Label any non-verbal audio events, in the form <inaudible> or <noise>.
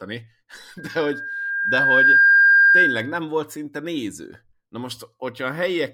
<laughs> De hogy, de hogy tényleg nem volt szinte néző. Na most, hogyha a helyieket